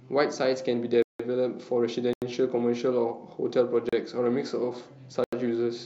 white sites can be developed for residential commercial or hotel projects or A mix of such uses